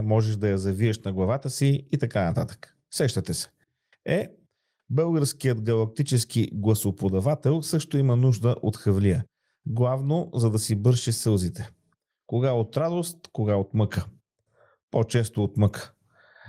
можеш да я завиеш на главата си и така нататък. Сещате се. Е, българският галактически гласоподавател също има нужда от хавлия. Главно, за да си бърше сълзите. Кога от радост, кога от мъка. По-често от мъка.